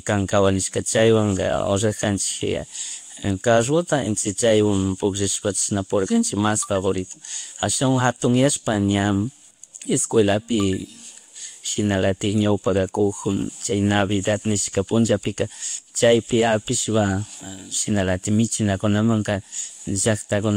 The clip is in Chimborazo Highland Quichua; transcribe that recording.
kankawan nishka chaywanka urrajanchik carrota entonceska chaywan pukllashpa chishna purircanchik mas favorito. Ashawan jatuyanshpa ña escuelapi y shinalatik ñawpaga kug chay navidad nishka punllapika chay pi japishpa shinalatik michinamunka, llacktakunapika